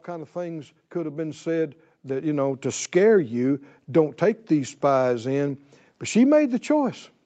kind of things could have been said that, you know, to scare you, don't take these spies in. But she made the choice.